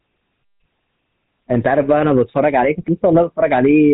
انت عارف بقى انا بتفرج عليه كنت لسه والله بتفرج عليه